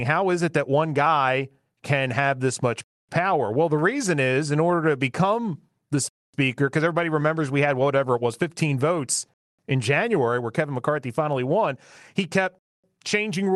how is it that one guy can have this much power? Well, the reason is in order to become the speaker, because everybody remembers we had whatever it was, 15 votes in January where Kevin McCarthy finally won. He kept changing